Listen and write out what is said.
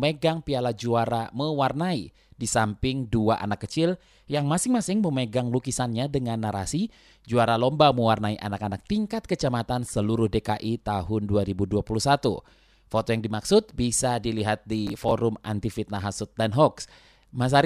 memegang piala juara mewarnai di samping dua anak kecil yang masing-masing memegang lukisannya dengan narasi juara lomba mewarnai anak-anak tingkat kecamatan seluruh DKI tahun 2021. Foto yang dimaksud bisa dilihat di forum anti fitnah hasut dan hoax. Mas